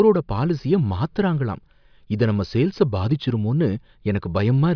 பாலிசிய மாத்தறாங்களாம், இது நம்ம சேல்ஸ பாதிச்சிருமோன்னு எனக்கு பயமா